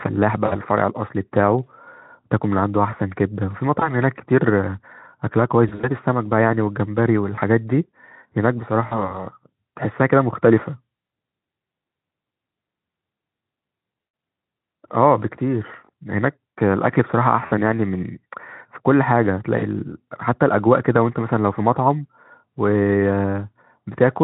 الفلاح بقى الفرع الأصلي بتاعه تاكل من عنده احسن كبده في مطاعم هناك كتير آه، اكلها كويس بالذات السمك بقى يعني والجمبري والحاجات دي هناك بصراحه تحسها كده مختلفه اه بكتير هناك الاكل بصراحه احسن يعني من في كل حاجه هتلاقي ال... حتى الاجواء كده وانت مثلا لو في مطعم و آه، بتاكل